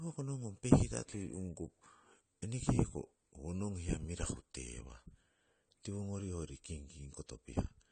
hoko nohugon pehkita tui ongko enekeko ho nong hiya mirahu tewah, tiwongori hoyori kingking koto pihah.